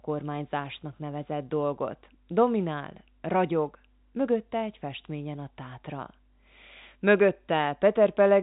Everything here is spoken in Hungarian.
kormányzásnak nevezett dolgot. Dominál, ragyog, mögötte egy festményen a tátra. Mögötte Peter Pellegrini